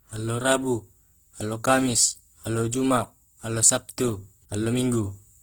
alo rabu, alo kamis, alo juma, alo sabtu, alo minggu.